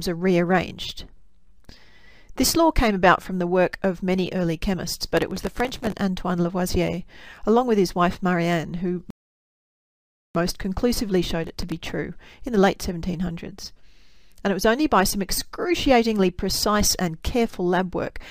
are rearranged. This law came about from the work of many early chemists, but it was the Frenchman Antoine Lavoisier, along with his wife Marie-Anne, who most conclusively showed it to be true in the late 1700s and it was only by some excruciatingly precise and careful lab work